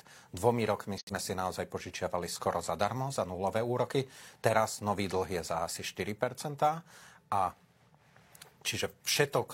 dvomi rokmi sme si naozaj požičiavali skoro zadarmo, za nulové úroky, teraz nový dlh je za asi 4% a Čiže všetok